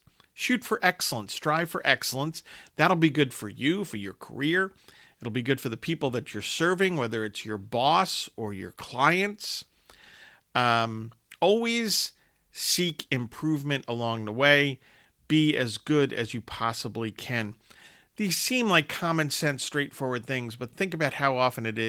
Shoot for excellence. Strive for excellence. That'll be good for you, for your career. It'll be good for the people that you're serving, whether it's your boss or your clients. Um, always seek improvement along the way. Be as good as you possibly can these seem like common sense, straightforward things, but think about how often it